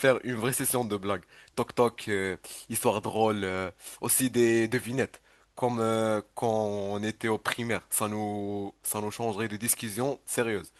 faire une vraie session de blagues. Toc toc, euh, histoire drôle, euh, aussi des devinettes. Comme euh, quand on était au primaire, ça nous, ça nous changerait de discussion sérieuse.